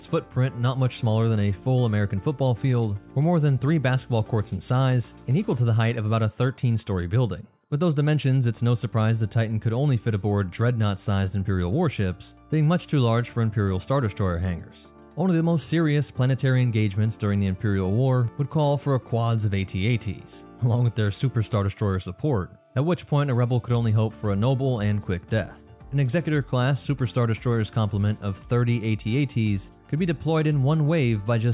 footprint not much smaller than a full American football field, or more than three basketball courts in size, and equal to the height of about a 13-story building. With those dimensions, it's no surprise the Titan could only fit aboard dreadnought-sized Imperial warships, being much too large for Imperial Star Destroyer hangars. Only the most serious planetary engagements during the Imperial War would call for a quads of AT-ATs, along with their Super Star Destroyer support, at which point a rebel could only hope for a noble and quick death. An Executor-class Super Star Destroyer's complement of 30 AT-ATs could be deployed in one wave by just